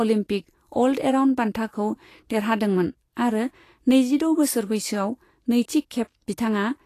Olympic all around बान्थाखौ देरहादोंमोन आरो नैजिद' बोसोर बैसोआव नैथि खेब, बिथाङा